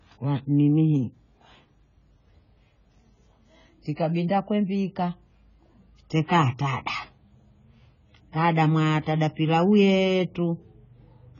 wa- niniii tikabinda kwembika tekaha hatada, tada mwaya, tada pilau yeeetu,